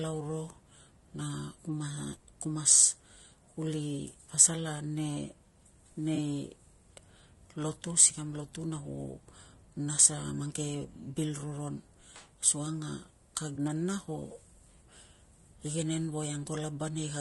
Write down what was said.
lau ro na ku mas uli pasal ane nei lotu, si kam lotu na ku nas a mang ke bil roron. Asukang a kag nana ko igenen voiang ko laba nei